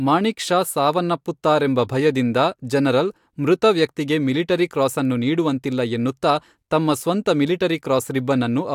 ಮಾಣಿಕ್ ಷಾ ಸಾವನ್ನಪ್ಪುತ್ತಾರೆಂಬ ಭಯದಿಂದ, ಜನರಲ್, ಮೃತ ವ್ಯಕ್ತಿಗೆ ಮಿಲಿಟರಿ ಕ್ರಾಸ್ಅನ್ನು ನೀಡುವಂತಿಲ್ಲ ಎನ್ನುತ್ತಾ ತಮ್ಮ ಸ್ವಂತ ಮಿಲಿಟರಿ ಕ್ರಾಸ್ ರಿಬ್ಬನ್ಅನ್ನು